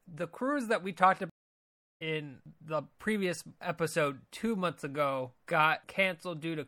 the cruise that we talked in the previous episode two months ago got canceled due to